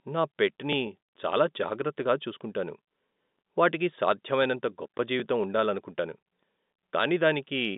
నా పెట్ని చాలా జాగ్రత్తగా చూస్కుంటాను, వాటికి సాధ్యమైనంత గొప్ప జీవితం ఉండాలనుకుంటాను, కానీ దానికి